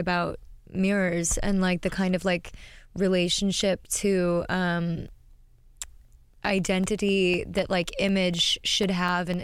about mirrors and like the kind of like relationship to um, identity that like image should have and,